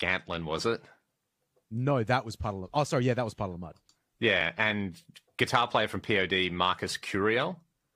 Scantlin, was it? No, that was Puddle of. Oh, sorry, yeah, that was Puddle of Mudd. Yeah, and guitar player from POD, Marcos Curiel.